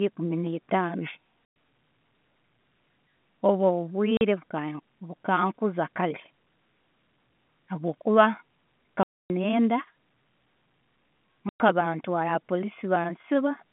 ikumi neitano, obwo obwiire buka bukankuza kare habwokuba nkafuna enda muka bantwaara ha police bansiba,